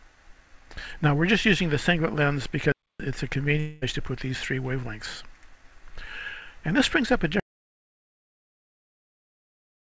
Now we're just using the singlet lens because it's a convenient place to put these three wavelengths. And this brings up a different